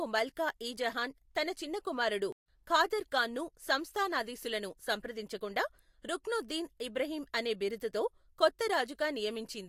మల్కా ఇ జహాన్ తన చిన్న కుమారుడు ఖాదర్ ఖాన్ను సంస్థానాదీసులను సంప్రదించకుండా రుక్నుద్దీన్ ఇబ్రహీం అనే బిరుదుతో కొత్త రాజుగా నియమించింది.